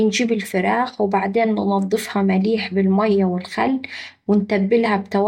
بنجيب الفراخ وبعدين ننضفها مليح بالميا والخل ونتبلها بتوابل